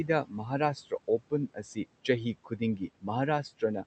Maharashtra open ꯑꯁꯤ ꯆꯍꯤ ꯈꯨꯗꯤꯡꯒꯤ ꯃꯍꯥꯔꯥꯁꯇ꯭ꯔꯅ